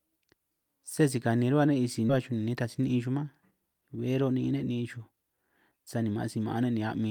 sé si kani ruhua ne' isi ruhua xuj nitaj si ni'in xuj mán, bé ro' ni'in ne' bé ta ni'in xuj sani man si maan ne' ni a'min